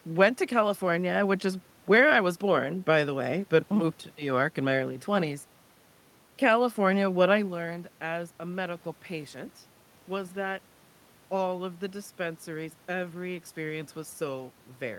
went to California, which is where I was born, by the way, but mm. moved to New York in my early 20s. California, what I learned as a medical patient was that all of the dispensaries, every experience was so varied,